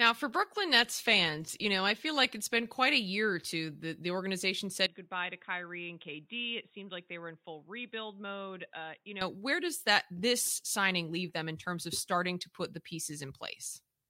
Now, for Brooklyn Nets fans, you know, I feel like it's been quite a year or two that the organization said goodbye to Kyrie and KD. It seemed like they were in full rebuild mode. Uh, you know, where does that this signing leave them in terms of starting to put the pieces in place?